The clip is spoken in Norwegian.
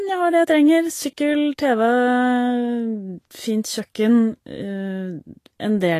jeg har det jeg trenger, sykkel, TV, fint kjøkken, d en del